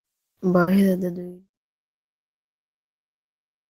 Baahida dadweynuhu waxay xaddidayaan waxyaabaha qaarkood.